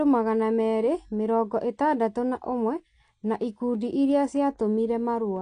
magana merĩ, mĩrongo ĩtandatũ na ũmwe, na ikundi iria ciatũmire marũa.